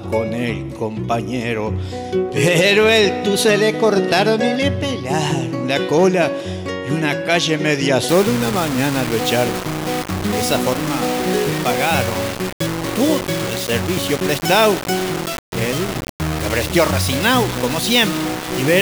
con el compañero. Pero el tú se le cortaron y le pelaron la cola. Y una calle media sola una mañana lo echaron. De esa forma le pagaron todo el servicio prestado. el cabrestió resignado como siempre, y liberal.